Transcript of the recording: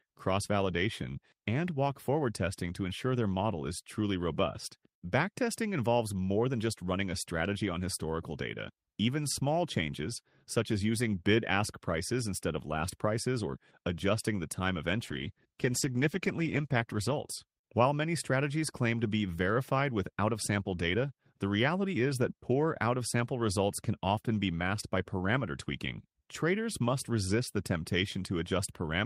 cross-validation, and walk-forward testing to ensure their model is truly robust. Backtesting involves more than just running a strategy on historical data. Even small changes, such as using bid-ask prices instead of last prices or adjusting the time of entry, can significantly impact results. While many strategies claim to be verified with out-of-sample data, the reality is that poor out-of-sample results can often be masked by parameter tweaking. Traders must resist the temptation to adjust parameters